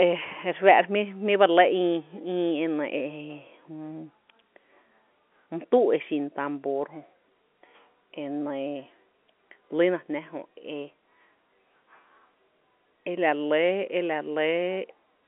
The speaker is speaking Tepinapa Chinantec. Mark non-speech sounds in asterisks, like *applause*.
e re fⱥⱥ’ra jmí ba re lɇ ïï my tuu’ e xin tambor jö, e nɇɇ lýna jná jö, e lare lɇ *hesitation* e la re lɇɇ